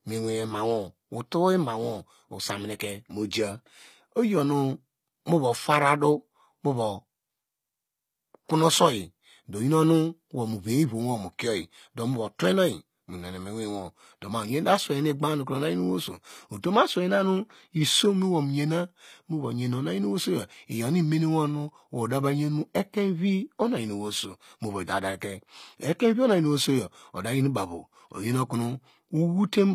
Miwin ema wo utoema yo osamineke moja oyi onu mova pharadu muva konuse oyi doyionu wo mova veye ivom wo mokie oyi twene oyimu yone nemo iwiwo doma oyan de aswei nu igban nu onuyan oso, otom asweina nu isom nu womoyena vayan nu onuoyan eweioso yor ekein vi orinyan ewei oso yo odayi bavo oyinokonu owote baw